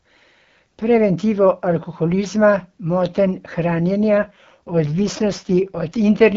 Preventivo alkoholizma, motenj hranjenja, odvisnosti od